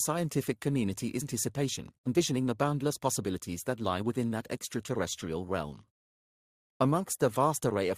scientific community is anticipation, envisioning the boundless possibilities that lie within that extraterrestrial realm. Amongst the vast array of